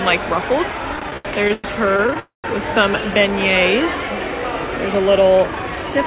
like ruffled. There's her with some beignets. There's a little